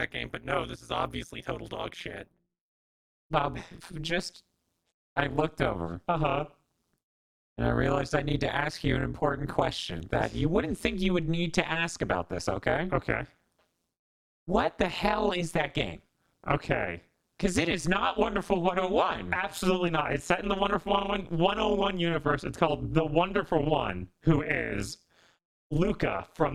that game, but no, this is obviously total dog shit. Bob, just I looked over. Uh huh. And I realized I need to ask you an important question that you wouldn't think you would need to ask about this, okay? Okay. What the hell is that game? Okay. Because it is not Wonderful 101. Absolutely not. It's set in the Wonderful 101, 101 universe. It's called The Wonderful One, who is Luka from